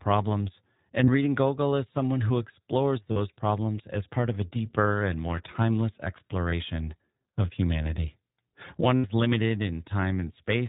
problems and reading Gogol is someone who explores those problems as part of a deeper and more timeless exploration of humanity. One is limited in time and space,